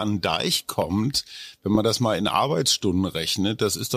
an Deich kommt, wenn man das mal in Arbeitsstunden rechnet, das ist doch